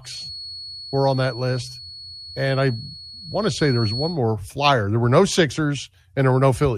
were on that list. And I want to say there was one more flyer. There were no Sixers and there were no Phillies